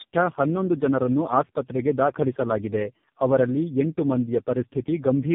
ಹನ್ನೊಂದು ಜನರನ್ನು ಆಸ್ಪತ್ರೆಗೆ ದಾಖಲಿಸಲಾಗಿದೆ, ಅವರಲ್ಲಿ ಎಂಟು ಮಂದಿಯ ಪರಿಸ್ಥಿತಿ